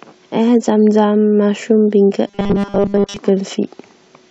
Air Zam Zam Mushroom Beancurd and Herbal Chicken Feet